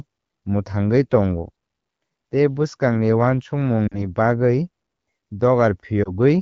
mwthangwi tongo tei bwskangni wansukmung bagwi dugar phiyogwi